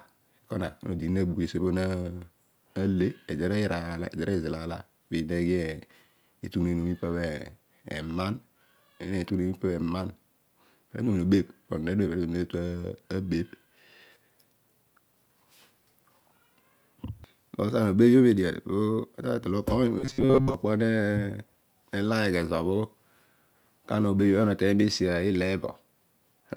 ana odinini nabh me siopobho na le. Ede arory iraar aala eda izal aala peedi neghi etughuneen ipabho ebebh inom because ana obebhio meohian po ana tatol okoiy mesibha abua okpo nelaayogh ezo. Ana obebh io. ana oteiyio nesi